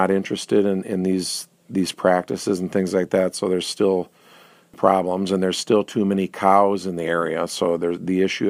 interested in, in these these practices and things like that. So there's still problems, and there's still too many cows in the area. So there's the issue